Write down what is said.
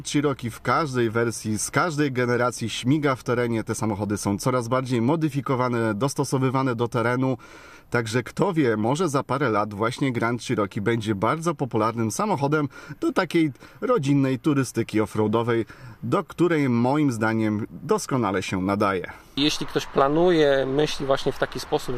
Cherokee w każdej wersji, z każdej generacji śmiga w terenie. Te samochody są coraz bardziej modyfikowane, dostosowywane do terenu. Także kto wie, może za parę lat właśnie Grand Cherokee będzie bardzo bardzo popularnym samochodem do takiej rodzinnej turystyki offroadowej, do której moim zdaniem doskonale się nadaje. Jeśli ktoś planuje, myśli właśnie w taki sposób,